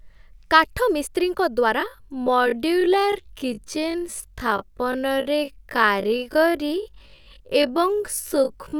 କାଠମିସ୍ତ୍ରୀଙ୍କ ଦ୍ୱାରା modular kitchen ସ୍ଥାପନରେ କାରିଗରୀ ଏବଂ